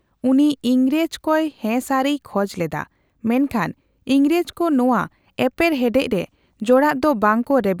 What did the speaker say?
ᱩᱱᱤ ᱤᱝᱨᱮᱡᱽ ᱠᱚᱭ ᱦᱮᱸ ᱥᱟᱹᱨᱤᱭ ᱠᱷᱚᱡᱽ ᱞᱮᱫᱟ, ᱢᱮᱱᱠᱷᱟᱱ ᱤᱝᱨᱮᱡᱽᱠᱚ ᱱᱚᱣᱟ ᱮᱯᱮᱨ ᱦᱮᱸᱰᱮᱡᱽ ᱨᱮ ᱡᱚᱲᱟᱜ ᱫᱚ ᱵᱟᱝᱠᱚ